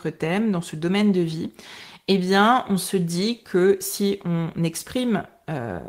thème, dans ce domaine de vie, eh bien, on se dit que si on exprime euh,